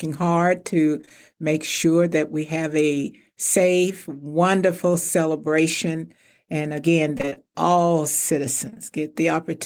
hard to make sure that we have a safe, wonderful celebration. And again, that all citizens get the